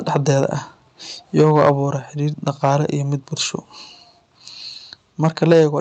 dhexdeeda ah, iyagoo abuura xidhiidh dhaqaale iyo mid bulsho. Marka laga eego